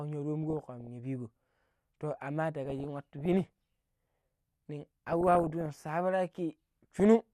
ya romgo kan yappi go too amma dagashin watu peni nin hauwau don sabaraki shunu